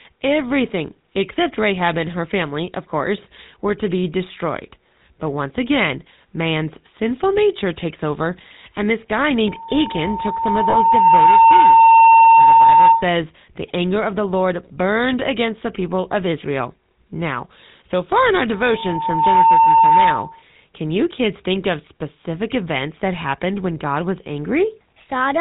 Everything, except Rahab and her family, of course, were to be destroyed. But once again, man's sinful nature takes over, and this guy named Achan took some of those devoted things. And the Bible says the anger of the Lord burned against the people of Israel. Now, so far in our devotions from Genesis until now, can you kids think of specific events that happened when God was angry? Sodom